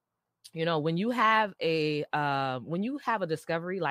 you know when you have a uh, when you have a discovery like